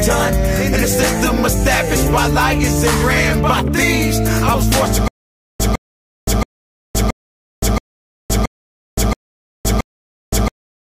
ton, and the system. Twilight is and ran by thieves. I was forced to